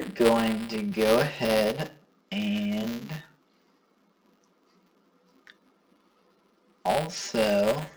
going to go ahead and also